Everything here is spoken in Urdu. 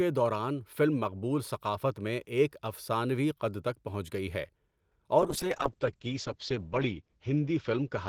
کے دوران فلم مقبول ثقافت میں ایک افسانوی قد تک پہنچ گئی ہے اور اسے اب تک کی سب سے بڑی ہندی فلم کہا